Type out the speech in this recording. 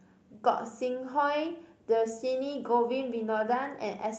Gog Sing Hooi Dhershini Govin Winodan and